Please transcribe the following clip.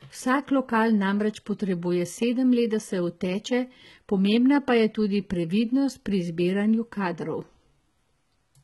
Vsak lokal namreč potrebuje sedem let, da se uteče, pomembna pa je tudi previdnost pri izbiranju kadrov.